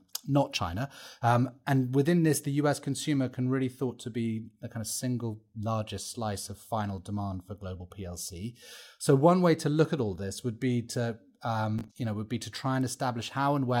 not China, um, and within this, the US consumer can really thought to be the kind of single largest slice of final demand for global PLC. So one way to look at all this would be to um, you know would be to try and establish how and where